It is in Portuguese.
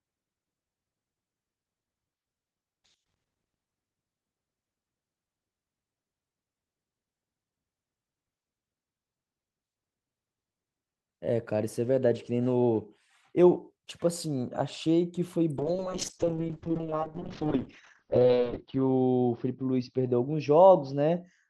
É, cara, isso é verdade, que nem no. Eu, tipo assim, achei que foi bom, mas também por um lado não foi. É, que o Felipe Luiz perdeu alguns jogos, né?